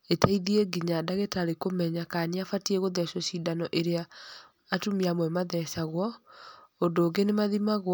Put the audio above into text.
ĩteithie ngĩnya ndagĩtarĩ kũmenya kana nĩ abataĩ gũthecwo cindano ĩrĩa atumia amwe mathecagwo. Ũndũ ũngĩ nĩ mathimagwo